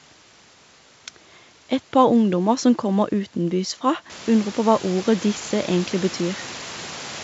Et par ungdommer som kommer utenbysfra undrer på hva ordet disse egentlig betyr.